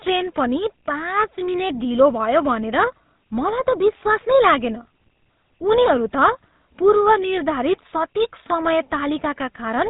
train पनि पाँच minute ढिलो भयो भनेर मलाई त विश्वास नै लागेन, उनीहरू त पूर्वनिर्धारित सटिक समय तालिकाका कारण